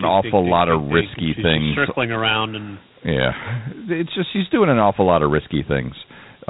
awful lot of risky things. circling around and yeah, it's just she's doing an awful lot of risky things